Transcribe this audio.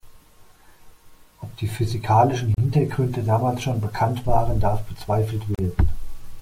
Ob die physikalischen Hintergründe damals schon bekannt waren, darf bezweifelt werden.